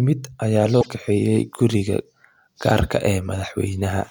yimid ayaa loo kaxeeyay guriga gaarka ah ee madaxweynaha.